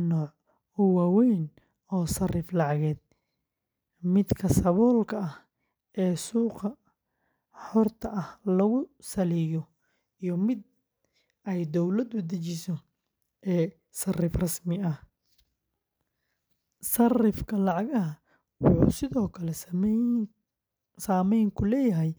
nooc oo waaweyn oo sarrif lacageed: midka saboolka ah ee suuqa xorta ah lagu saleeyo iyo midka ay dawladu dejiso ee sarrif rasmi ah. Sarrifka lacagaha wuxuu sidoo kale saameyn ku leeyahay